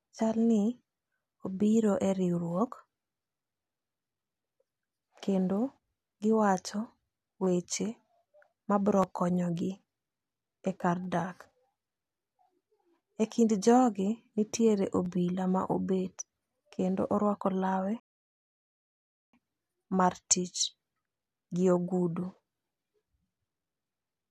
chal ni obiro e riwruok kendo giwacho weche ma bro konyogi e kar dak. E kind jogi, ntiere obila ma obet kendo orwako lawe mar tich gi ogudu .